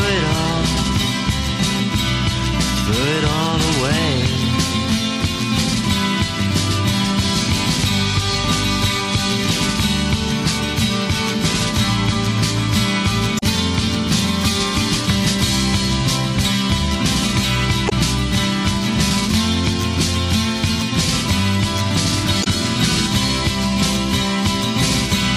it all Threw it all away